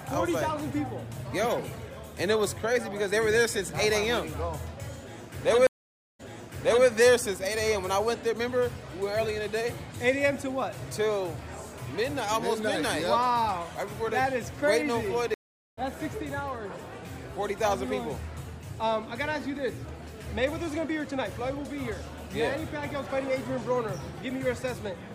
40,000 like, people. Yo. And it was crazy because they were there since 8 a.m. They were there since 8 a.m. When I went there, remember, we were early in the day. 8 a.m. to what? Till midnight, almost midnight. midnight. Wow. Right before that is crazy. Waiting on Floyd to That's 16 hours. 40,000 people. Um, I gotta ask you this. Mayweather's gonna be here tonight. Floyd will be here. Yeah. Manny Pacquiao's fighting Adrien Broner. Give me your assessment.